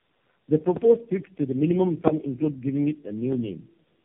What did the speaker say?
the proposed tweaks to the Minimum Sum include giving it a new name